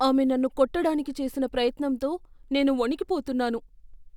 ఆమె నన్ను కొట్టడానికి చేసిన ప్రయత్నంతో నేను వణికిపోతున్నాను.